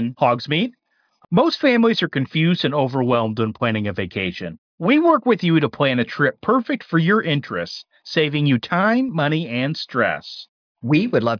Hogsmeade. Most families are confused and overwhelmed when planning a vacation. We work with you to plan a trip perfect for your interests, saving you time, money, and stress. We would love